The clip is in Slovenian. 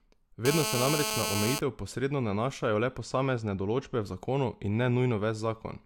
Vedno se namreč na omejitev posredno nanašajo le posamezne določbe v zakonu in ne nujno ves zakon.